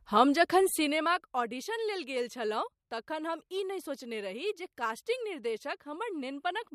हम जखन सिनेमाक ऑडिशन लेल गेल छलहुँ तखन हम ई नहि सोचने रही जे कास्टिंग निर्देशक हमर नेनपनक